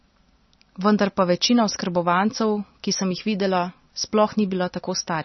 Vendar pa večina oskrbovancev, ki sem jih videla, sploh ni bila tako starih.